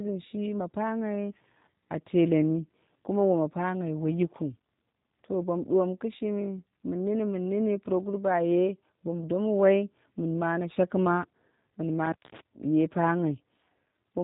gi, shi ma panghai woi yi kwui. To bomu duwo mu kishimi min nini min nini puroguru ba ye boni domu wai min mane shakima min ye panghai. Bom